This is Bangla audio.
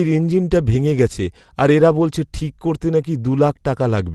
ইঞ্জিনটা ভেঙে গেছে আর এরা বলেছে ঠিক করতে নাকি দু লাখ টাকা লাগবে।